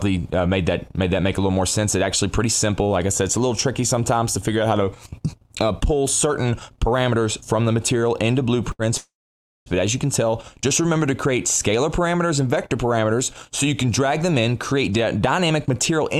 me uh, made that made that make a little more sense. It's actually pretty simple. Like I said, it's a little tricky sometimes to figure out how to uh, pull certain parameters from the material into blueprints. But as you can tell, just remember to create scalar parameters and vector parameters so you can drag them in, create dynamic material